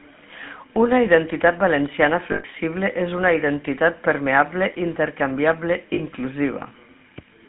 Una identitat valenciana flexible és una identitat permeable, intercanviable, inclusiva.